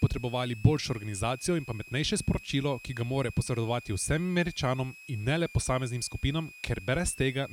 potrebovali boljšo organizacijo in pametnejše sporočilo, ki ga morajo posredovati vsem Američanom in ne le posameznim skupinam, ker brez tega